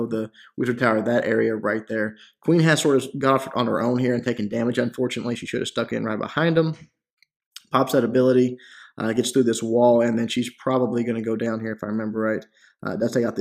the wizard tower, that area right there. Queen has sort of got off on her own here and taken damage, unfortunately. She should have stuck in right behind him. Pops that ability uh, gets through this wall, and then she's probably going to go down here if I remember right. Uh, does take out